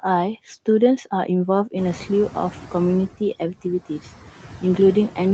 I students are involved in A slew of community activities including annual